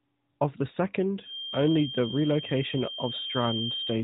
Of the second, only the relocation of Strand station